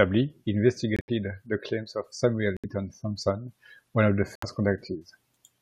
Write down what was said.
Notably, he investigated the claims of Samuel Eaton Thompson, one of the first contactees.